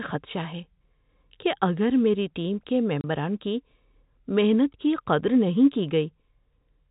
خدشہ ہے کہ اگر میری ٹیم کے ممران کی محنت کی قدر نہیں کی گئی